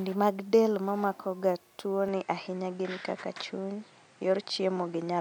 mag del mamako ga tuo ni ahinya gin kaka chuny, yor chiemo gi